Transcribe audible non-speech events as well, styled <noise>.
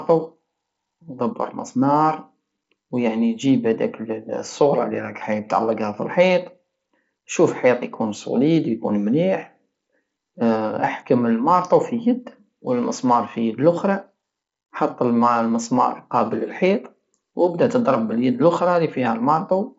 ودبر مسمار ويعني جيب هداك الصورة الي راك حايب تعلقها في الحيط شوف حيط صوليد يكون مليح <hesitation> احكم في يد والمسمار في اليد لخرى حط المسمار مقابل الحيط وبدى تدرب باليد لخرى الي فيها المارطو